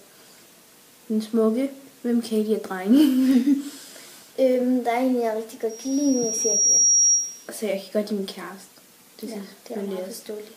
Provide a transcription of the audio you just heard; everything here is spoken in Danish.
Den smukke. Hvem kan I lide drenge? øhm, der er en, jeg rigtig godt kan lide, men jeg siger ikke hvem. Så altså, jeg kan godt lide min kæreste. Det, ja, det er meget forståeligt.